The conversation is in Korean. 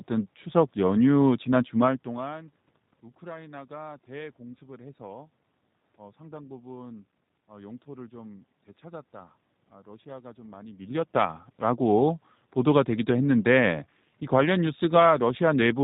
어쨌든 추석 연휴 지난 주말 동안 우크라이나가 대공습을 해서 어, 상당 부분 어, 영토를 좀 되찾았다. 아, 러시아가 좀 많이 밀렸다라고 보도가 되기도 했는데 이 관련 뉴스가 러시아 내부